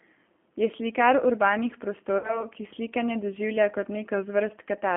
Je slikar urbanih prostorov, ki slikanje doživlja kot neko zvrst